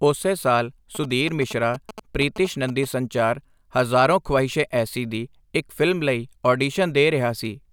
ਉਸੇ ਸਾਲ ਸੁਧੀਰ ਮਿਸ਼ਰਾ ਪ੍ਰੀਤੀਸ਼ ਨੰਦੀ ਸੰਚਾਰ, 'ਹਜ਼ਾਰੋਂ ਖਵਾਇਸ਼ੇ ਐਸੀ' ਦੀ ਇੱਕ ਫ਼ਿਲਮ ਲਈ ਆਡੀਸ਼ਨ ਦੇ ਰਿਹਾ ਸੀ।